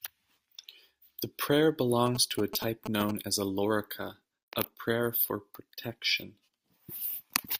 The prayer belongs to a type known as a "lorica", a prayer for protection.